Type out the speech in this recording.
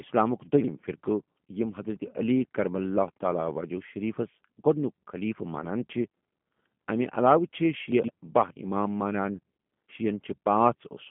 اِسلامُک دویم فرقہ یم حضرت علی کرم اللہ تعالی وجہ شریفس گوڈنیک خلیفہ مانان چھےٚ اَمہِ علاوہ چھےٚ شیعہ باہ امام مانان شیعین چھِ پانژھ